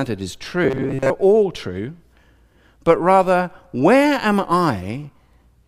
is true, they're all true but rather, where am I